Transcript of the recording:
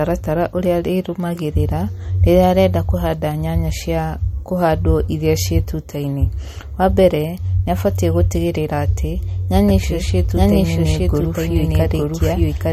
mũtaratara ũrĩa arĩrũmagĩrĩra rĩrĩa arenda kũhanda nyanya cia kũhandwo iria ciĩ tuta-inĩ. Wambere nĩ abatie gũtigĩrĩra atĩ, nyanya icio ciĩ tuta-inĩ nĩ ngũru biũ ikarĩkia,